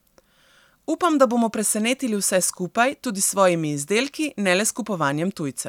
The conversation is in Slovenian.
Upam, da bomo presenetili vse skupaj, tudi s svojimi izdelki, ne le s kupovanjem tujcev.